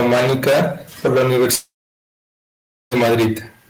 románica por la Universidad Madrid.